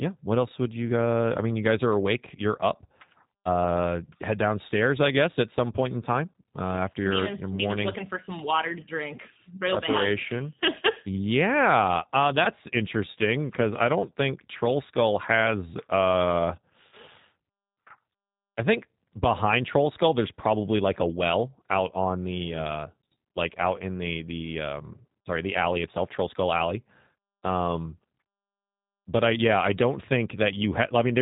yeah. What else would you? Uh, I mean, you guys are awake. You're up. Uh, head downstairs, I guess, at some point in time uh, after your, Mina's, your morning. Mina's looking for some water to drink. Real preparation. yeah, uh, that's interesting because I don't think Trollskull has. Uh, I think behind Trollskull, there's probably like a well out on the uh, like out in the the um, sorry the alley itself, Trollskull Alley. Um, but I yeah, I don't think that you have. I mean,